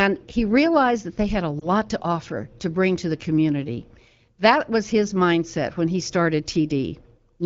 And he realized that they had a lot to offer to bring to the community. That was his mindset when he started TD.